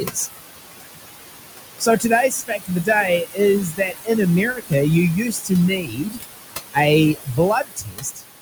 years. So today's fact of the day is that in America, you used to need a blood test